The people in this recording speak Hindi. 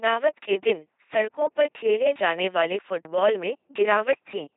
दावत के दिन सड़कों पर खेले जाने वाले फ़ुटबॉल में गिरावट थी।